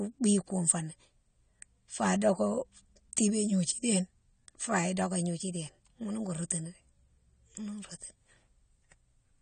bine ikoume foni fa doké tibé ignodiou déne fa doké gnodiou déne ghounou go rotini, ghounou.